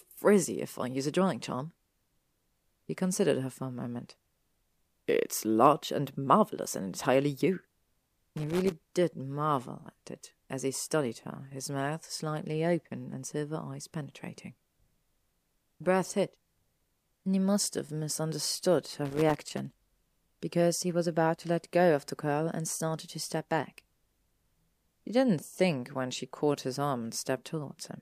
frizzy if I use a drying charm. He considered her for a moment. It's large and marvelous and entirely you and he really did marvel at it as he studied her, his mouth slightly open and silver eyes penetrating. Breath hit, and he must have misunderstood her reaction, because he was about to let go of the girl and started to step back. He didn't think when she caught his arm and stepped towards him.